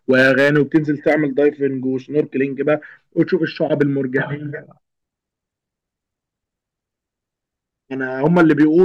واغاني وبتنزل تعمل دايفنج وسنوركلينج بقى وتشوف الشعاب المرجانيه انا هما اللي بيقولوا